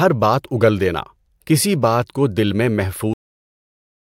ہر بات اُگل دینا، کسی بات کو دل میں محفوظ